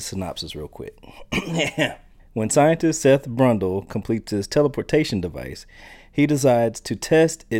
synopsis real quick. yeah. When scientist Seth Brundle completes his teleportation device, he decides to test